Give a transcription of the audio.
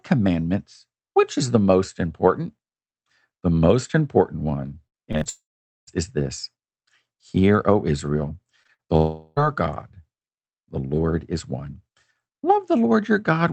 commandments, which is the most important? The most important one, answered is this Hear, O Israel, the our God, the Lord is one. Love the Lord your God